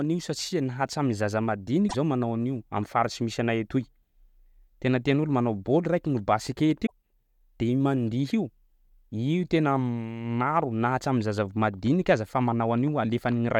an'io satsia ny hatsamy zaza madiniky zao manao an'io am'faritry misy anay etoy. Tena tian'olo manao bôly raiky, gny baskety de io mandihy io. Io tena maro na hatsamy zaza madiniky aza fa manao an'io alefan'gny ray